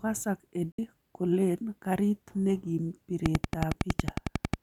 Kokasak Eddie kolen karik ne kiim biret ab bicha